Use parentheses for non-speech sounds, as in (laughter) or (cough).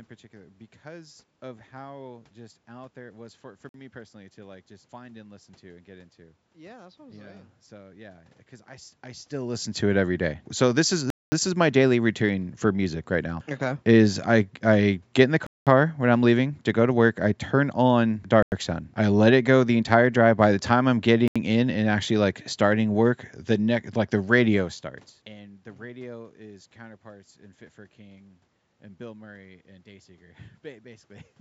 in particular because of how just out there it was for for me personally to like just find and listen to and get into yeah, that's what I'm yeah. saying. So yeah, because I, I still listen to it every day. So this is this is my daily routine for music right now. Okay. Is I I get in the car when I'm leaving to go to work. I turn on Dark Sun. I let it go the entire drive. By the time I'm getting in and actually like starting work, the neck like the radio starts, and the mm-hmm. radio is counterparts in Fit for King and Bill Murray and Dayseeker, (laughs) basically,